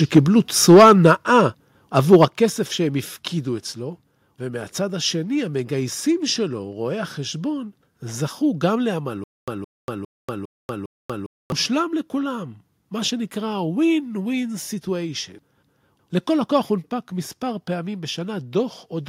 שקיבלו תשואה נאה עבור הכסף שהם הפקידו אצלו, ומהצד השני, המגייסים שלו, רואי החשבון, זכו גם לעמלות מושלם לכולם, מה שנקרא win-win situation. לכל לקוח הונפק מספר פעמים בשנה דוח אודות